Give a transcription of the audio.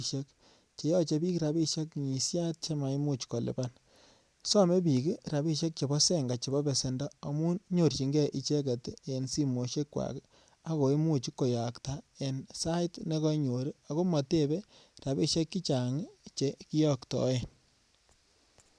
rabishek cheyoche biik rabishek ngishat chemaimuch koliban, somee biik rabishek chebo Zenka chebo besendo amun nyorching'e icheket en simoishekwak ak koimuch koyakta en sait nekonyor ak ko motebe rabishek chechang chekiyoktoen.